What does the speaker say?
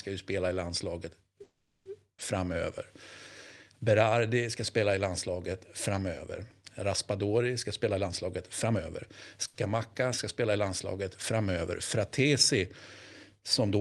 ska ju spela i landslaget framöver. Berardi ska spela i landslaget framöver. Raspadori ska spela i landslaget framöver. Skamaka ska spela i landslaget framöver. Fratesi, som då